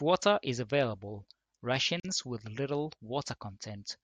water is available, rations with little water content